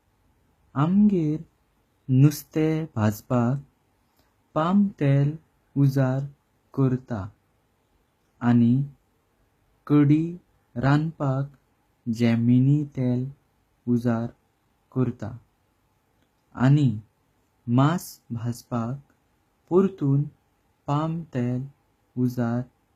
आमगेर नुश्ते भाजपाक पां तेल उजाड कर्तार। आनी काडी रांपाक जेमिनी तेल उजाड कर्तार। आनी मांस भाजपाक पोरतूं पां तेल उजाड